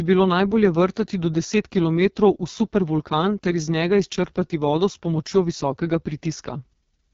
bilo najbolje vrtati do deset kilometrov v supervulkan ter iz njega izčrpati vodo s pomočjo visokega pritiska.